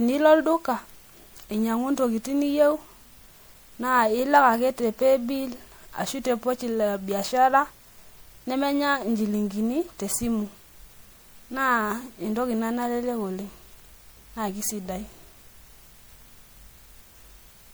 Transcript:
tinilo olduka ainyang'u ntokitin niyieu na ilak ake te paybill ashu te pochi la biashara nemenya nchilingini tesimu. Naa entoki ina nalelek oleng' na kesidai.